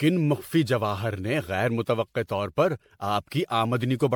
کن مخفی جواہر نے غیر متوقع طور پر آپ کی آمدنی کو